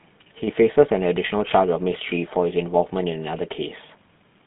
he faces an additional charge of mischief for his involvement in another case